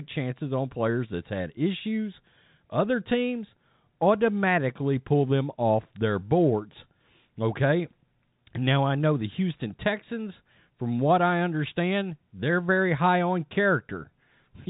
chances on players that's had issues. Other teams automatically pull them off their boards. Okay? Now I know the Houston Texans, from what I understand, they're very high on character.